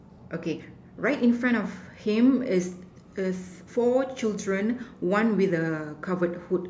okay right in front of him is is four children one with a covered hood